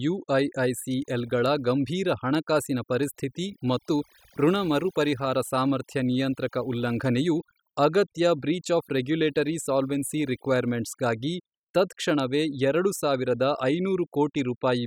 UIICL ಗಳ ಗಂಭೀರ ಹಣಕಾಸಿನ ಪರಿಸ್ಥಿತಿ ಮತ್ತು ಋಣ ಮರುಪರಿಹಾರ ಸಾಮರ್ಥ್ಯ ನಿಯಂತ್ರಕ ಉಲ್ಲಂಘನೆಯು, ಅಗತ್ಯ breach of regulatory solvency requirements ಗಾಗಿ ತತ್ ಕ್ಷಣವೇ ಎರಡು ಸಾವಿರದ ಐನೂರು ಕೋಟಿ ರೂಪಾಯಿ